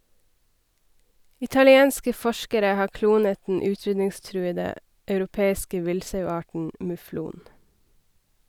Italienske forskere har klonet den utrydningstruede europeiske villsauarten muflon.